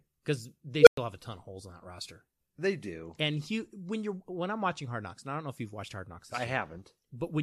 Cause they have a ton of holes on that roster. They do. And he, when you're, when I'm watching Hard Knocks, and I don't know if you've watched Hard Knocks. I year, haven't. But when